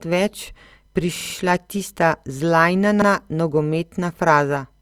več prišla tista zlajnana nogometna fraza.